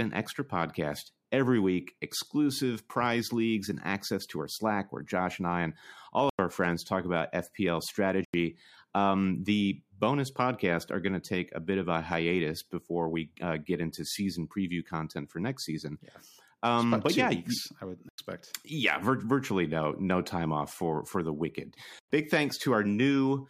an extra podcast every week, exclusive prize leagues and access to our Slack, where Josh and I and all our friends talk about FPL strategy. Um, the bonus podcast are going to take a bit of a hiatus before we uh, get into season preview content for next season. Yeah. Um, but yeah, weeks, I would expect. Yeah, vir- virtually no no time off for for the wicked. Big thanks to our new